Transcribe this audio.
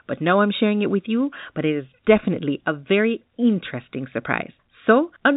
but now I'm sharing it with you. But it is definitely a very interesting surprise. So,